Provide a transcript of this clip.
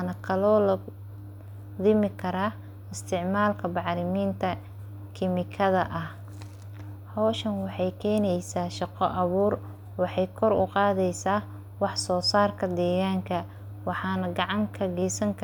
kaloo lagu dhimi karaa isticmalka bacriminta kimikada ah hoowshan waxeey keenisa shaqa abuur waxeey kor uqaadisaa wax soo saarka deeganga waxaana gacan ka geesan